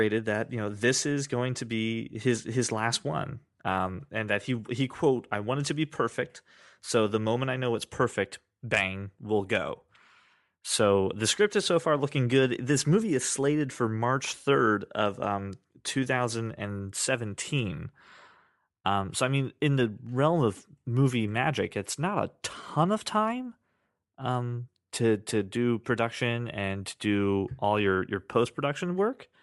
that you know this is going to be his his last one. Um, and that he he quote, "I wanted to be perfect, so the moment I know it's perfect, bang, we'll go." So the script is so far looking good. This movie is slated for March third of um, 2017. Um, so I mean, in the realm of movie magic, it's not a ton of time um, to to do production and to do all your your post production work.